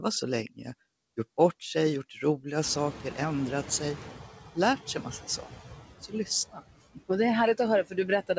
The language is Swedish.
så länge. Gjort bort sig, gjort roliga saker, ändrat sig lärt sig massa saker. Så lyssna. Och det är härligt att höra, för du berättade